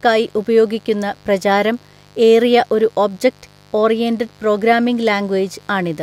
ഉപയോഗിക്കുന്ന പ്രചാരം ഏറിയ ഒരു ഓബ്ജക്റ്റ് ഓറിയന്റഡ് പ്രോഗ്രാമിംഗ് ലാംഗുവേജ് ആണിത്.